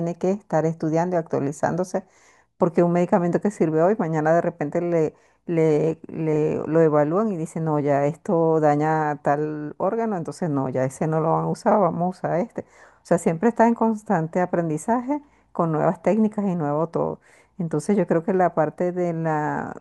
tiene que estar estudiando y actualizándose porque un medicamento que sirve hoy, mañana de repente le, le, le- lo evalúan y dicen, no, ya esto daña tal órgano, entonces no, ya ese no lo van a usar, vamos a usar este. O sea, siempre está en constante aprendizaje con nuevas técnicas y nuevo todo. Entonces yo creo que la parte de la,